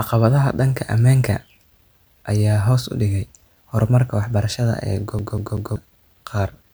Caqabadaha dhanka ammaanka ah ayaa hoos u dhigay horumarka waxbarashada ee qaar.